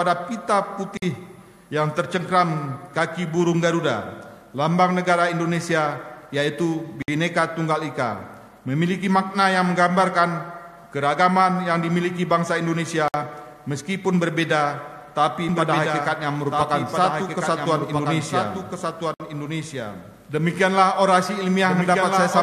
pada pita putih yang tercengkram kaki burung Garuda, lambang negara Indonesia yaitu Bhinneka Tunggal Ika memiliki makna yang menggambarkan keragaman yang dimiliki bangsa Indonesia meskipun berbeda tapi pada hakikatnya merupakan satu kesatuan Indonesia. Demikianlah orasi ilmiah yang dapat saya